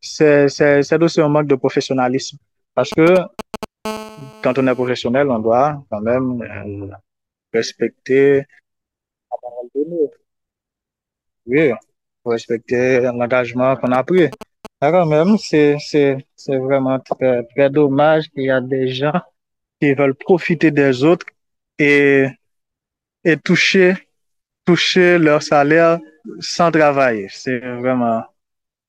C'est, c'est, c'est aussi un manque de professionnalisme. Parce que quand on est professionnel, on doit quand même euh, respecter, oui, respecter l'engagement qu'on a pris. Alors même, c'est, c'est, c'est vraiment très, très dommage qu'il y a des gens qui veulent profiter des autres et, et toucher toucher leur salaire sans travailler, C'est vraiment